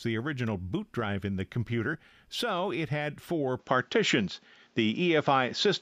the original boot drive in the computer, so it had four partitions the EFI system